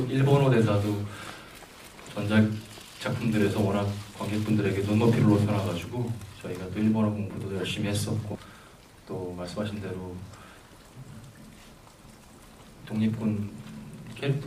일본어 대사도 전작 작품들에서 워낙 관객분들에게 눈높이를 높여놔가지고 저희가 또 일본어 공부도 열심히 했었고 또 말씀하신 대로 독립군